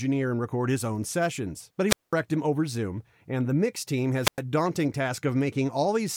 engineer and record his own sessions, but he direct him over Zoom, and the mix team has that daunting task of making all these